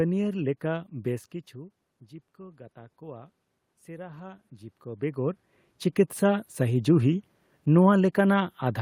ᱠᱟᱱᱤᱭᱟᱨ ᱞᱮᱠᱟ ᱵᱮᱥ ᱠᱤᱪᱷᱩ ᱡᱤᱵᱠᱟᱹ ᱜᱟᱛᱟᱠ ᱠᱚᱣᱟᱜ ᱥᱮᱨᱟᱦᱟ ᱡᱤᱵᱠᱟᱹ ᱵᱮᱜᱚᱨ ᱪᱤᱠᱤᱛᱥᱟ ᱥᱟᱦᱤ ᱡᱩᱦᱤ ᱱᱚᱣᱟ ᱞᱮᱠᱟᱱᱟᱜ